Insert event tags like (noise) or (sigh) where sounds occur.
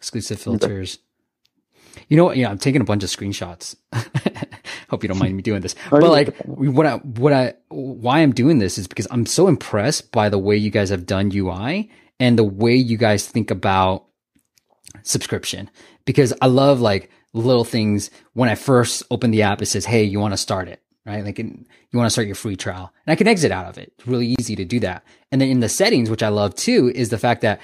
exclusive filters. Okay. You know what? Yeah, I'm taking a bunch of screenshots. (laughs) hope you don't (laughs) mind me doing this. Oh, but like what I what I why I'm doing this is because I'm so impressed by the way you guys have done UI and the way you guys think about subscription because I love like little things. When I first open the app, it says, "Hey, you want to start it." Right, like in, you want to start your free trial, and I can exit out of it. It's really easy to do that. And then in the settings, which I love too, is the fact that